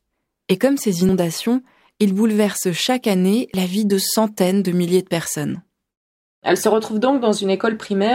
Et comme ces inondations, ils bouleversent chaque année la vie de centaines de milliers de personnes. Elle se retrouve donc dans une école primaire